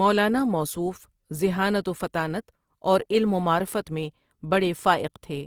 مولاناموصوف ذہانت وفطانت اورعلم ومعرفت میں بڑےفائق تھے ۔